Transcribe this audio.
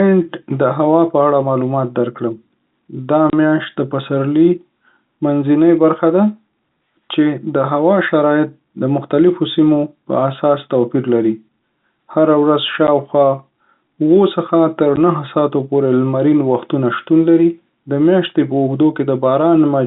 د هوا په اړه معلومات درکړم. دا میاشت د پسرلي منځنۍ برخه ده، چې د هوا شرایط یې د مختلفو سیمو په اساس توپیر لري. هره ورځ شاوخوا اوه څخه تر نهه ساعتونو پورې لمرین وختونه شتون لري. د میاشتې په اوږدو کې د باران